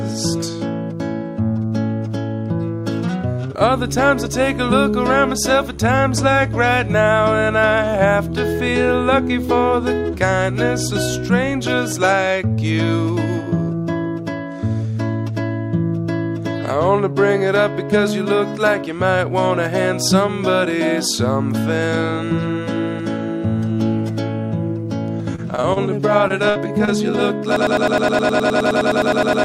Other times I take a look around myself at times like right now And I have to feel lucky for the kindness of strangers like you I only bring it up because you look like you might want to hand somebody something I only brought it up because you look like somebody